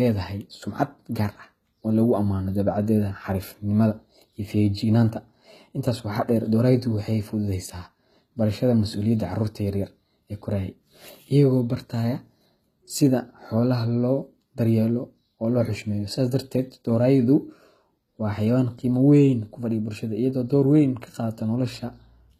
leedahay sumcad gaar ah oo lagu ammaano dabeecadeeda xariifnimada iyo feejignaanta. Intaas waxaa dheer, doraydu waxay fududeysa barashada masuuliyadda carruurta yar yar ee koraya, iyagoo bartaya sida xoolaha loo daryeelo oo loo xushmeeyo. Sidaas darteed, doraydu waa xayawaan qiimo weyn ugu fadhiya bulshada, iyadoo door weyn ka qaadata nolosha